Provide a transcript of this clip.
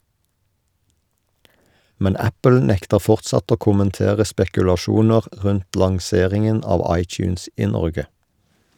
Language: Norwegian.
Men Apple nekter fortsatt å kommentere spekulasjoner rundt lanseringen av iTunes i Norge.